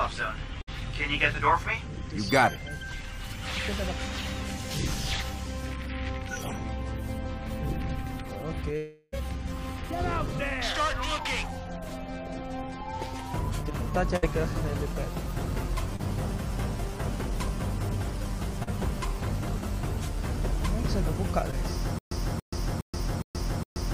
zone. Can you get the door for me? You got it. Okay. Get out there! Start looking! kita cari ke helipad ini bisa kebuka guys